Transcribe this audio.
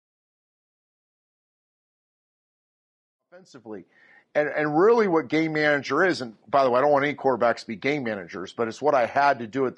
putting them in a bad position, being good in the kicking game and being efficient offensively and, and really what game manager is, and by the way, I don't want any quarterbacks to be game managers, but it's what I had to do at